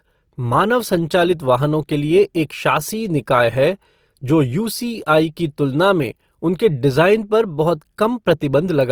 मानव संचालित वाहनों के लिए एक शासी निकाय है जो यूसीआई की तुलना में उनके डिज़ाइन पर बहुत कम प्रतिबंध